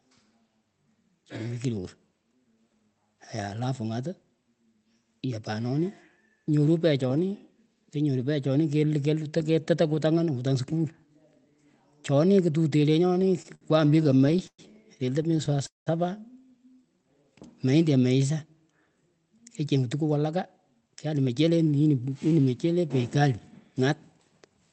chomih kiror ayah alafu ngat iyapanonih nyoruh peechonih kenyoruh peechonih keluh keluh tahketetea kutangh anoh kutang skull chonih kituteh tenyonih kwam pich kemay reltah mweswah saba mahindi ameisha kechenguh tukuh walaka kyai mchelen nini ni mchele bei kali ngat